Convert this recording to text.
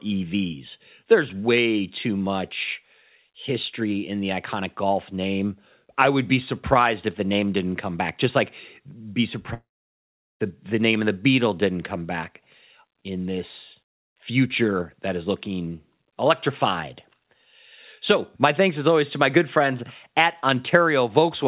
EVs. There's way too much history in the iconic Golf name I would be surprised if the name didn't come back. Just like be surprised the, the name of the Beetle didn't come back in this future that is looking electrified. So, my thanks as always to my good friends at Ontario